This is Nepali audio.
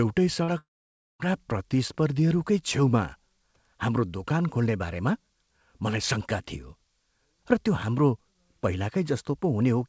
एउटै सडकमा हाम्रा प्रतिस्पर्धीहरूकै छेउमा हाम्रो दोकान खोल्ने बारेमा मलाई शङ्का थियो र त्यो हाम्रो पहिलाकै जस्तै पो हुने हो